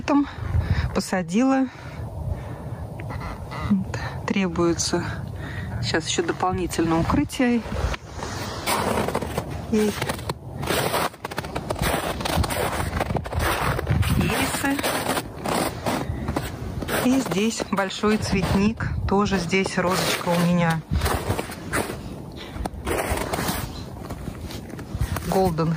летом посадила. Требуется сейчас еще дополнительное укрытие. И И здесь большой цветник, тоже здесь розочка у меня. Golden